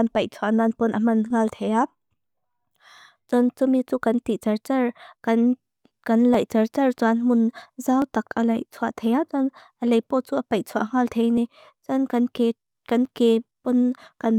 pey tuan anpon aman ngal thea. Tuan tumi tu kan ti tsar tsar. Kan lei tsar tsar tuan mun zao tak alai tsua thea. Tuan alai potu apay tsua hal thea ni. Tuan kan ke pon